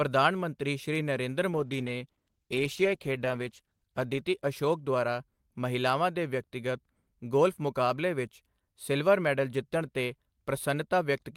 ਪ੍ਰਧਾਨ ਮੰਤਰੀ, ਸ਼੍ਰੀ ਨਰੇਂਦਰ ਮੋਦੀ ਨੇ ਏਸ਼ਿਆਈ ਖੇਡਾਂ ਵਿੱਚ ਅਦਿਤੀ ਅਸ਼ੋਕ ਦੁਆਰਾ ਮਹਿਲਾਵਾਂ ਦੇ ਵਿਅਕਤੀਗਤ ਗੋਲਫ ਮੁਕਾਬਲੇ ਵਿੱਚ ਸਿਲਵਰ ਮੈਡਲ ਜਿੱਤਣ ਤੇ ਪ੍ਰਸੰਨਤਾ ਵਿਅਕਤ